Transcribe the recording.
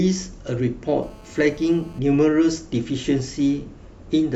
released a report flagging numerous deficiencies in the